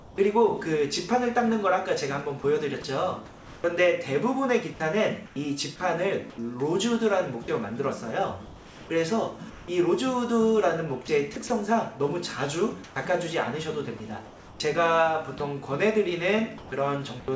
그리고 그 지판을 닦는 걸 아까 제가 한번 보여드렸죠 그런데 대부분의 기타는 이 지판을 로즈우드라는 목재로 만들었어요 그래서 이 로즈우드라는 목재의 특성상 너무 자주 닦아주지 않으셔도 됩니다 제가 보통 권해드리는 그런 정도는